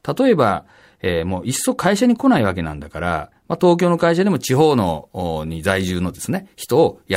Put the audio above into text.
例えばえー、もういっそ会社に来ないわけなんだから、まあ、東京の会社でも地方のに在住のですね、人を